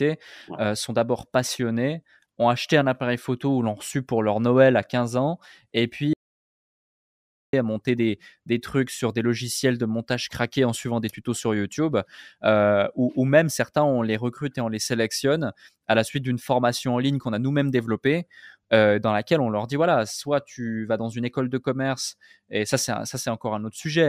euh, sont d'abord passionnés ont acheté un appareil photo ou l'ont reçu pour leur Noël à 15 ans, et puis à monter des, trucs sur des logiciels de montage craqués en suivant des tutos sur YouTube, euh, ou, même certains, on les recrute et on les sélectionne à la suite d'une formation en ligne qu'on a nous-mêmes développée, euh, dans laquelle on leur dit, voilà, soit tu vas dans une école de commerce, et ça c'est, encore un autre sujet,